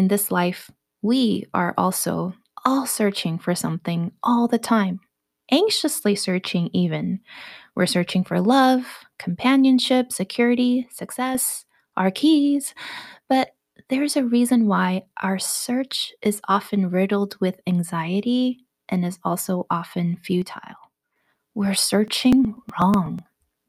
in this life, we are also all searching for something all the time, anxiously searching, even. We're searching for love, companionship, security, success, our keys. But there's a reason why our search is often riddled with anxiety and is also often futile. We're searching wrong.